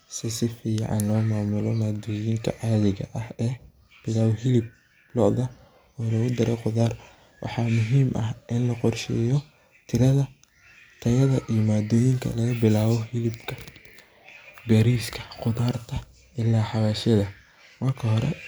Si sifican lomamulo madoyinka caadiga ah ee pilau hilibka looda ah ee lagudaro qudaar, waxa muxiim ah in laqorsheyo tirada, tayada iyo madoyinka lagabilabo hiibka, bariiska , qudaart ila hawadhyada, marka hore